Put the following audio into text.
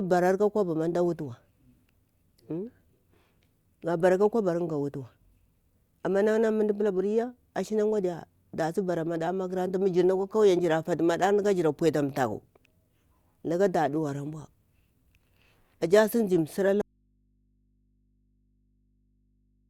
barar ka kwaba mda wutu wa ga baraka kwabar iya ga wutuwa amma nan na mmu nda pita ashina diya a si bara maɗa makaranta jirna kwa ƙauye jira fatu maɗarni kajirara ɗuwara ri ata thaku laka da ɗuwari aɓau ashe asizi siralamburu